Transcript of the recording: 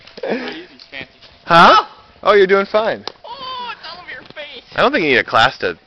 Huh? Oh! oh, you're doing fine. Oh, it's all over your face. I don't think you need a class to